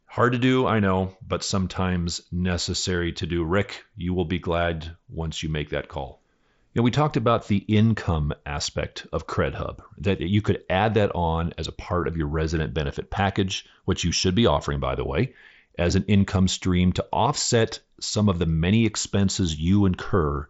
Hard to do, I know, but sometimes necessary to do. Rick, you will be glad once you make that call. You know, we talked about the income aspect of CredHub, that you could add that on as a part of your resident benefit package, which you should be offering, by the way, as an income stream to offset some of the many expenses you incur